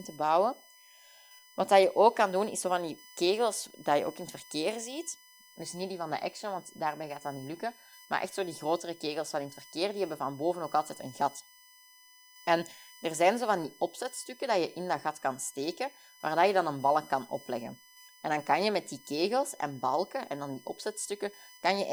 te bouwen. Wat dat je ook kan doen, is zo van die kegels dat je ook in het verkeer ziet. Dus niet die van de Action, want daarbij gaat dat niet lukken. Maar echt zo die grotere kegels van in het verkeer, die hebben van boven ook altijd een gat. En er zijn zo van die opzetstukken dat je in dat gat kan steken, waar dat je dan een balk kan opleggen. En dan kan je met die kegels en balken en dan die opzetstukken, kan je